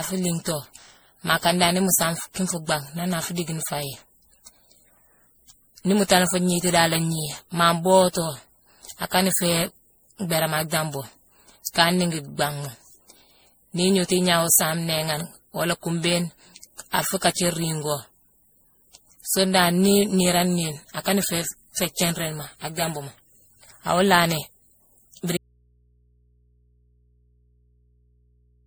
fo linto ma kan dan ne mo sam fo kin fo kgban nan ne a fo dicgin fai. Ne mo talan fo nhiti dan ala nhi ma mboto kane fe kgberam agdambo ka ningi kgbanma ne inhoto i nhau nsam nenghan wola kumbeen a fo katce gringho. Nson dan ne neran nein kan fe fe tcerema adambo wa lanne mbre